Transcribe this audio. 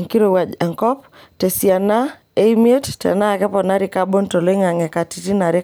enkirowuajj enkop tesiana e imiet tenaa keponari kabon toloingange katitin are